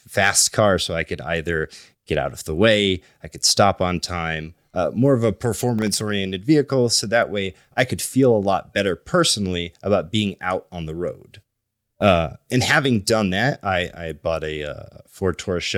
fast car so I could either get out of the way, I could stop on time, uh, more of a performance oriented vehicle. So that way I could feel a lot better personally about being out on the road. Uh, and having done that, I, I bought a uh, Ford Taurus